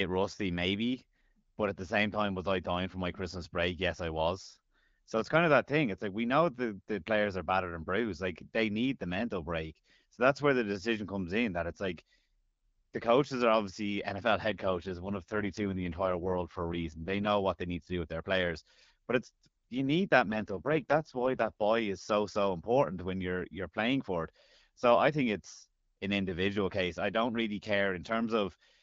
rusty? Maybe. But at the same time, was I dying for my Christmas break? Yes, I was. So it's kind of that thing. It's like we know the, the players are battered and bruised. Like they need the mental break. So that's where the decision comes in that it's like the coaches are obviously NFL head coaches, one of 32 in the entire world for a reason. They know what they need to do with their players. But it's you need that mental break. That's why that boy is so so important when you're you're playing for it. So I think it's an individual case. I don't really care in terms of